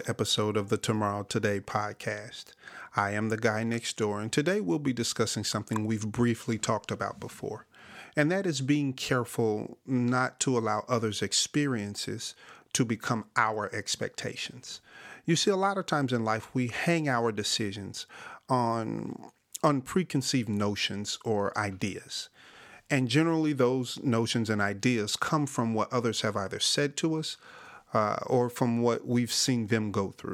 episode of the Tomorrow Today podcast. I am the guy next door, and today we'll be discussing something we've briefly talked about before, and that is being careful not to allow others' experiences to become our expectations. You see, a lot of times in life, we hang our decisions on, on preconceived notions or ideas. And generally, those notions and ideas come from what others have either said to us uh, or from what we've seen them go through.